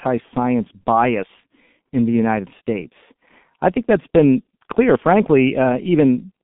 science bias in the United States. I think that's been clear, frankly, uh, even